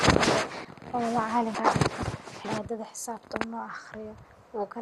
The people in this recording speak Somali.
oo maclinka madadha xisabta oo no aqriyo u